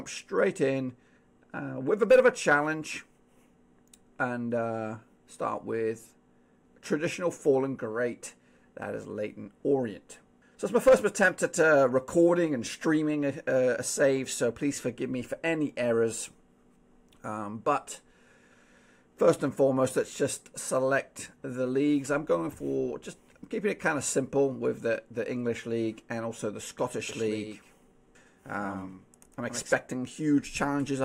straight in uh, with a bit of a challenge and uh, start with traditional fallen great that is Leyton Orient. So it's my first attempt at uh, recording and streaming a, a, save, so please forgive me for any errors. Um, but First and foremost, let's just select the leagues. I'm going for just keeping it kind of simple with the, the English League and also the Scottish League. Um, I'm expecting huge challenges